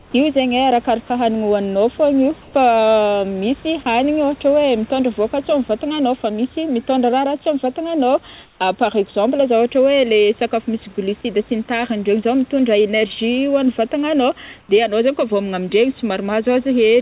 Io zegny ai arakaraka hagniny oagninô fogna io fa misy hagniny ôhatra oe mitôndra vôkatsoa am vatagnanao fa misy mitôndra raha ratsy amy vatagnanao par exemple zao ôhatra hoe le sakafo misy glucide sy ny tariny reo zao mitondra énérgie ho any vatagnagnô, de agnô zegny koa vo hômagna amdregny somary mahazoazo hery